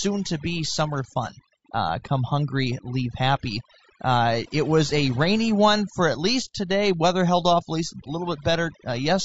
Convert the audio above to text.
soon to be summer fun. Uh, come hungry, leave happy. Uh, it was a rainy one for at least today. Weather held off at least a little bit better uh,